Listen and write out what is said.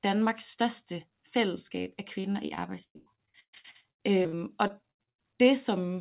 Danmarks største fællesskab af kvinder i arbejdsliv. Øhm, og det, som